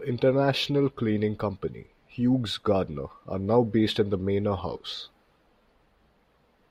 international cleaning company, Hughes Gardner, are now based in the manor house.